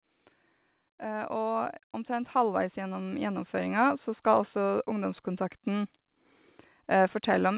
Og omtrent halvveis gjennom gjennomføringa så skal også ungdomskontakten fortelle om